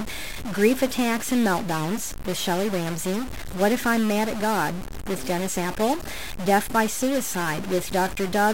Grief Attacks and Meltdowns with Shelley Ramsey, What If I'm Mad at God with Dennis Apple, Death by Suicide with Dr. Doug